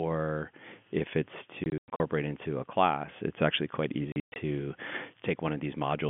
or if it's to incorporate into a class. It's actually quite easy to take one of these modules